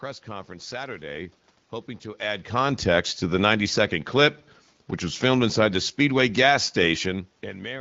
press conference Saturday, hoping to add context to the 90 second clip which was filmed inside the Speedway gas station in